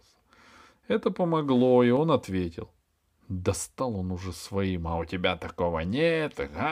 Это помогло, и он ответил. Достал он уже своим, а у тебя такого нет,